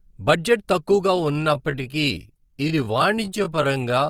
budget తక్కువగా ఉన్నప్పటికీ ఇది వాణిజ్యపరంగా